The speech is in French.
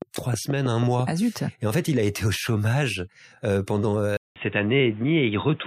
trois semaines, un mois. Ah, zut. Et en fait, il a été au chômage euh, pendant euh, cette année et demie et il retournait